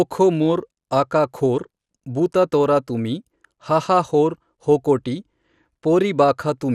ಓಖೋಮೋರ್ ಅಕಾಖೋರ್, ಭೂತತೋರಾ ತುಮಿ, ಹಹಾಹೋರ್ ಹೊಕೋಟಿ, ಪೋರಿಭಾಖಾ ತುಮಿ,